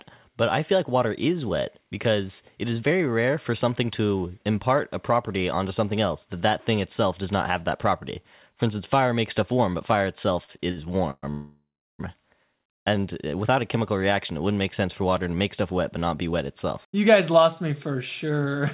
but I feel like water is wet because it is very rare for something to impart a property onto something else that that thing itself does not have that property. For instance, fire makes stuff warm, but fire itself is warm. And uh, without a chemical reaction, it wouldn't make sense for water to make stuff wet but not be wet itself. You guys lost me for sure.